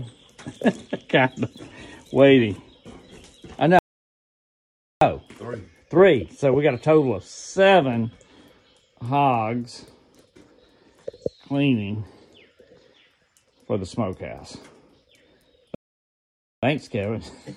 kind of waiting. I know. Three. Three. So we got a total of seven hogs cleaning for the smokehouse. Thanks, Kevin.